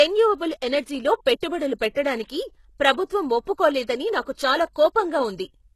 Renewable ఎనర్జీలో పెట్టుబడులు పెట్టడానికి ప్రభుత్వం ఒప్పుకోలేదని నాకు చాలా కోపంగా ఉంది.